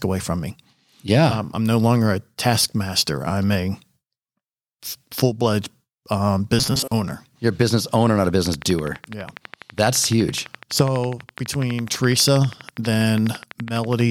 away from me. Yeah. Um, I'm no longer a taskmaster. I'm a full fledged um, business owner. You're a business owner, not a business doer. Yeah. That's huge. So between Teresa then Melody